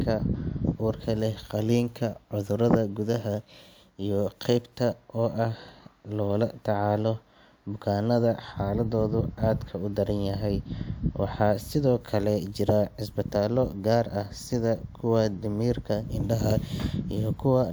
uurka leh, qalliinka, cudurrada gudaha, iyo qeybta ICU oo ah halka loola tacaalo bukaanada xaaladoodu aadka u daran tahay. Waxaa sidoo kale jira isbitaallo gaar ah sida kuwa dhimirka, indhaha, iyo kuwa